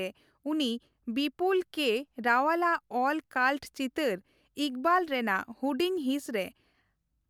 ᱨᱮ ᱩᱱᱤ ᱵᱤᱯᱩᱞ ᱠᱮ ᱨᱟᱣᱟᱞᱟᱜ ᱚᱞ ᱠᱟᱞᱴ ᱪᱤᱛᱟᱹᱨ 'ᱤᱠᱵᱟᱞ' ᱨᱮᱱᱟᱜ ᱦᱩᱰᱤᱧ ᱦᱤᱸᱥ ᱨᱮ